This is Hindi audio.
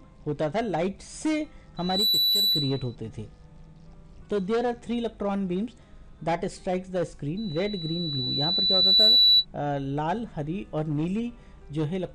होता था लाइट से हमारी पिक्चर क्रिएट होते थे तो there are three electron beams that strikes the screen red green blue यहाँ पर क्या होता था लाल हरी और नीली जो है